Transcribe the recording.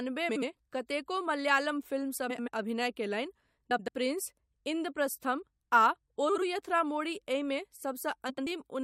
छिआनबे मे कतेको मलयालम फिल्मसबमे अभिनय कयलनि, द प्रिंस, इंद्रप्रस्थम आ ओरू यथरामोड़ी, एहिमे सबसँ अन्तिम